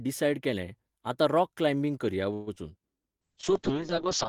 Decide केलें, आतां rock climbing करया वचून. सो थंय जागो